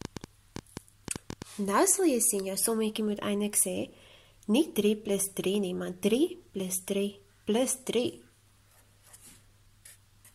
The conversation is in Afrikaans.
Nou sal jy sien jou sommetjie moet eintlik sê nie 3 + 3 nie, maar 3 + 3 + 3.